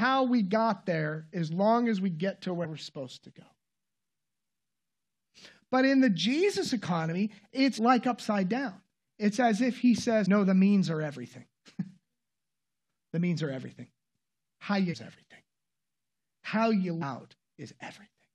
how we got there as long as we get to where we're supposed to go. But in the Jesus economy, it's like upside down. It's as if he says, No, the means are everything. The means are everything. How you is everything. How you out is everything.